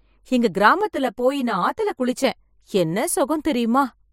எங்க கிராமத்துல போயி நான் ஆத்துல குளிச்சேன். என்ன சுகம் தெரியுமா?